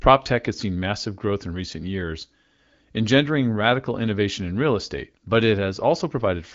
Prop tech has seen massive growth in recent years, engendering radical innovation in real estate, but it has also provided